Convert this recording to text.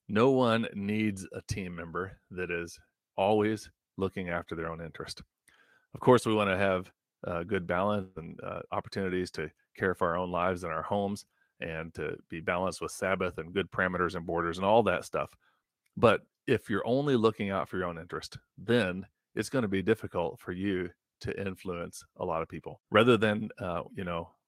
No one needs a team member that is always looking after their own interest. Of course, we want to have uh, good balance and uh, opportunities to care for our own lives and our homes and to be balanced with Sabbath and good parameters and borders and all that stuff. But if you're only looking out for your own interest, then it's going to be difficult for you to influence a lot of people. Rather than uh, you know